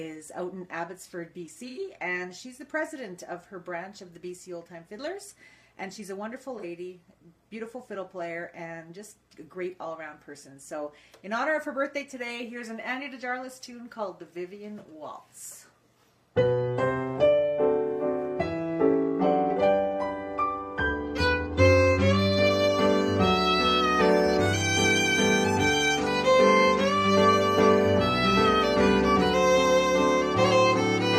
is out in Abbotsford, BC, and she's the president of her branch of the BC Old Time Fiddlers, and she's a wonderful lady, beautiful fiddle player, and just a great all around person. So, in honor of her birthday today, here's an Andy DeJarlis tune called the Vivian Waltz.